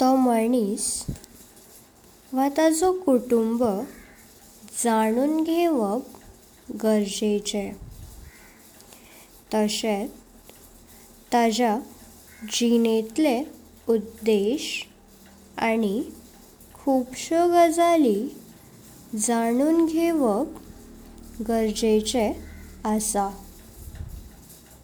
तो माणिस व ताजो कुटुंब जाणून घेवप गरजेचें तसेच ताजे जीवेतले उद्देश्य आनी खूबसो गजाली जाणून घेवप गरजेचें आसा।